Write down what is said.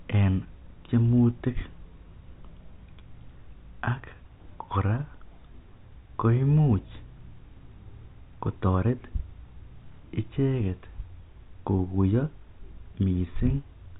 en tiemutik ak kora koimuch kotoret icheket kokuiyo mising